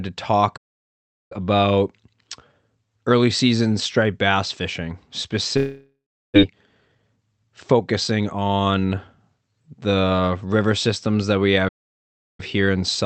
to talk about early season striped bass fishing, specifically focusing on the river systems that we have here in South